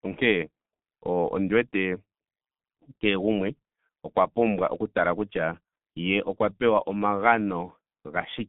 Onkene ondi wete kehe gumwe okwa pumbwa oku tala kutya ye okwa pewa omagano ga shike.